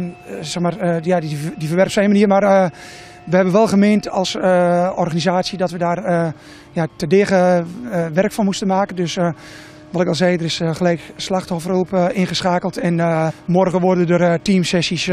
zeg maar, ja, die, die verwerkt zijn manier. Maar we hebben wel gemeend als organisatie dat we daar ja, te degen werk van moesten maken. Dus wat ik al zei, er is gelijk slachtofferhulp ingeschakeld. En morgen worden er teamsessies